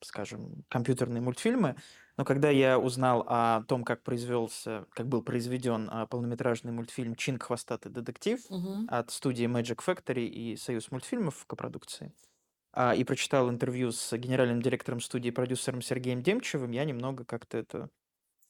скажем, компьютерные мультфильмы. Но когда я узнал о том, как произвелся, как был произведен а, полнометражный мультфильм «Чинг. Хвостатый детектив» угу. от студии Magic Factory и Союз мультфильмов в копродукции, а, и прочитал интервью с генеральным директором студии продюсером Сергеем Демчевым, я немного как-то это